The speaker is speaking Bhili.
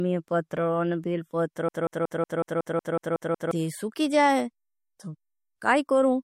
पत्र नभील पत्र ती सुकी जाए तो काई। करूँ